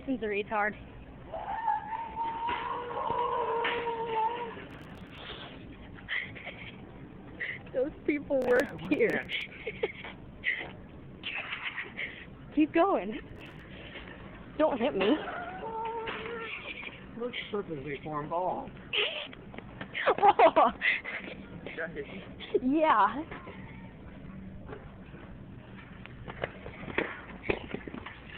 Mason's a retard. Those people work here. Keep going. Don't hit me. Looks perfectly formed ball. Oh. yeah.